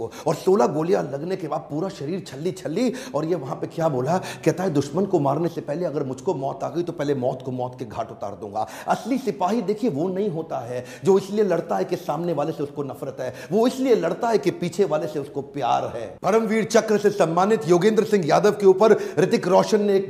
और सोलह गोलियां लगने के बाद पूरा शरीर छल्ली छल्ली और ये वहां पे क्या बोला कहता है दुश्मन को मारने से पहले अगर मुझको मौत आ गई तो पहले मौत को मौत के घाट उतार दूंगा असली सिपाही देखिए वो नहीं होता है जो इसलिए लड़ता है कि सामने वाले से उसको नफरत है वो इसलिए लड़ता है कि पीछे वाले से उसको प्यार है परमवीर चक्र से सम्मानित योगेंद्र सिंह यादव के ऊपर ऋतिक रोशन ने एक